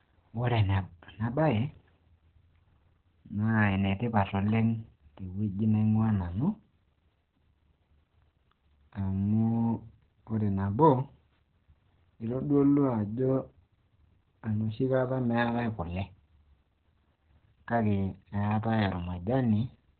Ore ena baye naa enetipat oleng tewueji naing`uaa nanu , amu ore nabo eitodolu ajo enoshi kata meeta e kule kake eetae ormajani